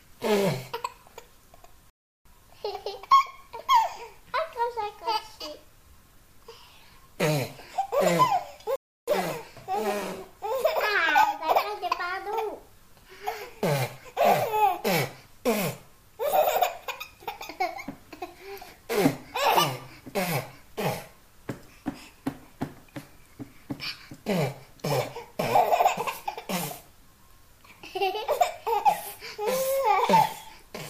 Ah, Allez,